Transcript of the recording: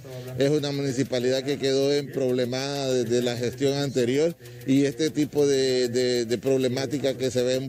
es una municipalidad que quedó en problemada desde la gestión anterior y este tipo de, problemática que se ve